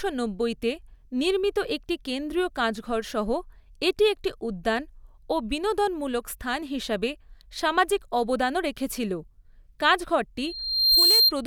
নব্বইতে নির্মিত একটি কেন্দ্রীয় কাচঘরসহ এটি একটি উদ্যান ও বিনোদনমূলক স্থান হিসাবে সামাজিক অবদানও রেখেছিল, কাচঘরটি ফুলের